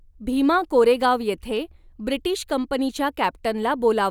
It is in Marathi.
भीमा कोरेगाव येथे ब्रिटीश कंपनीच्या कॅप्टनला बोलावले.